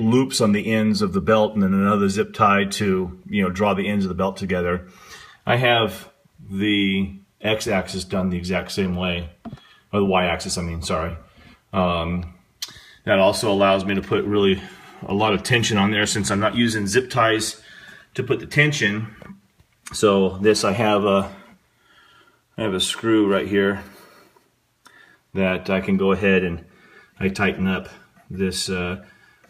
loops on the ends of the belt and then another zip tie to you know draw the ends of the belt together. I have the x-axis done the exact same way, or the y-axis I mean, sorry. Um, that also allows me to put really a lot of tension on there since I'm not using zip ties to put the tension. So this I have a I have a screw right here that I can go ahead and I tighten up this uh,